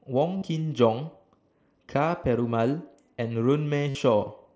Wong Kin Jong Ka Perumal and Runme Shaw